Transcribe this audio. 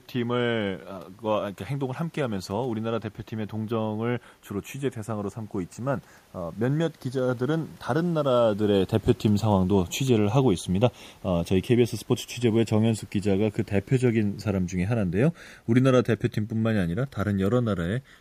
대표팀을 어, 행동을 함께하면서 우리나라 대표팀의 동정을 주로 취재 대상으로 삼고 있지만 어, 몇몇 기자들은 다른 나라들의 대표팀 상황도 취재를 하고 있습니다. 어, 저희 KBS 스포츠 취재부의 정현숙 기자가 그 대표적인 사람 중에 하나인데요. 우리나라 대표팀뿐만이 아니라 다른 여러 나라의